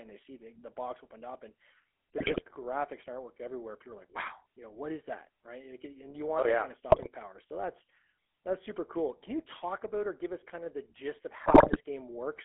and they see the, the box opened up and there's just graphics and artwork everywhere. People are like, wow, you know, what is that? Right. And you want oh, that yeah. kind of stopping power. So that's that's super cool. Can you talk about or give us kind of the gist of how this game works?